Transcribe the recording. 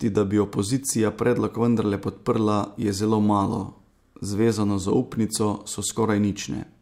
da bi opozicija predlog vendarle podprla, je zelo malo, z vezano zaupnico so skoraj nične.